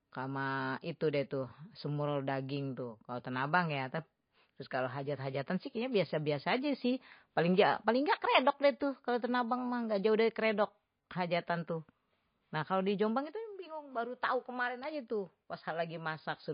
sama itu deh tuh semur daging tuh kalau tanah abang ya tapi, kalo hajat hajatan tuh kayaknye biasa biasa aje sih, paling engga kredok deh tuh, kalo tanah abang ga jauh dari kredok, nah kalau di jombang itu bingung baru tahu kemarin aje tuh pas lagi masak suruh